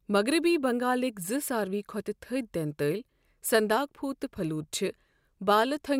مغربی بنگالٕکۍ زٕ ساروِٕے کھوتہٕ تٔھدۍ تیٚنتٲلۍ، سنداکپھوُ تہٕ پھَلُوت چھِ بالہٕ